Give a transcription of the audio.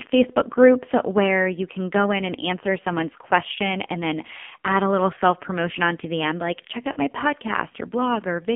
Facebook groups where you can go in and answer someone's question and then add a little self promotion onto the end, like check out my podcast or blog or